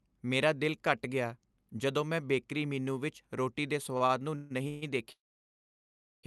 ਮੇਰਾ ਦਿਲ ਘਟ ਗਿਆ ਜਦੋਂ ਮੈਂ ਬੇਕਰੀ ਮੀਨੂ ਵਿੱਚ ਰੋਟੀ ਦੇ ਸੁਆਦ ਨੂੰ ਨਹੀਂ ਦੇਖਿਆ